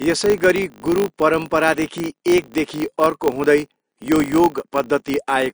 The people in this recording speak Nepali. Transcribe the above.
यसै गरी गुरु परम्पराद्वारा एकदेखि अर्को हुँदै यो योग पद्यति